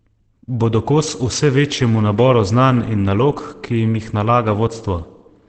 Bodo kos vse večjemu naboru znanj in nalog, ki jim jih nalaga vodstvo?